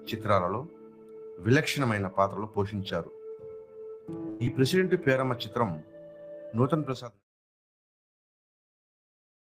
చిత్రాలలో విలక్షణమైన పాత్రలు పోషించారు ఈ ప్రెసిడెంట్ పేరమ్మ చిత్రం నూతన్ ప్రసాద్ నటించిన ఏడవ చిత్రం